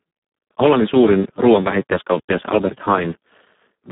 Hollannin suurin ruoan vähittäiskauppias Albert Hain